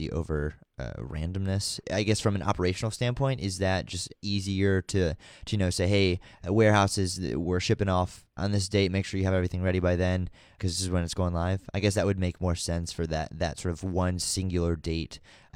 over uh, randomness. I guess from an operational standpoint, is that just easier to, to you know say, hey, uh, warehouses, we're shipping off on this date. Make sure you have everything ready by then because this is when it's going live. I guess that would make more sense for that that sort of one singular date